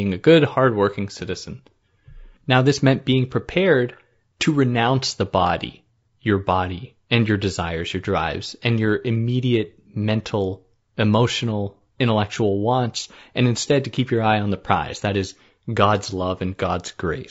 being a good, hardworking citizen. Now, this meant being prepared to renounce the body, your body, and your desires, your drives, and your immediate mental, emotional, intellectual wants, and instead to keep your eye on the prize that is, God's love and God's grace.